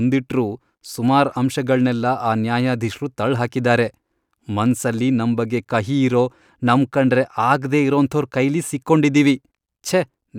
ಮುಂದಿಟ್ರೂ ಸುಮಾರ್ ಅಂಶಗಳ್ನೆಲ್ಲ ಆ ನ್ಯಾಯಾಧೀಶ್ರು ತಳ್ಳ್ಹಾಕಿದಾರೆ. ಮನ್ಸಲ್ಲಿ ನಮ್ ಬಗ್ಗೆ ಕಹಿ ಇರೋ, ನಮ್ಕಂಡ್ರೆ ಆಗ್ದೇ ಇರೋಂಥೋರ್ ಕೈಲಿ ಸಿಕ್ಕೊಂಡಿದೀವಿ, ಛೇ,